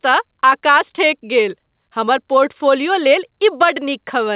तँ अकास ठेकि गेल! हमर पोर्टफोलियो लेल ई बड़ नीक खबरि